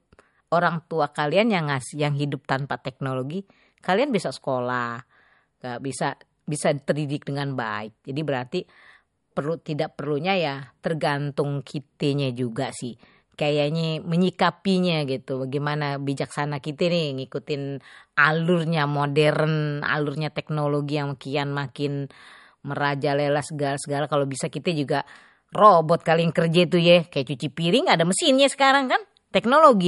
orang tua kalian yang hidup tanpa teknologi kalian besok sekolah bisa bisa dengan baik jadi berarti perlu tidak perlunya ya tergantung kitenye sih kayaknya menyikapinya, gitu gimana bijaksana kite iningikutin alurnya modern alurnya teknologi yang kian makin merajaleles segala kalau bisa kita juga robot galing kerja itu ya kayak cuci piring enggak ada mesinnya sekarang kan teknologi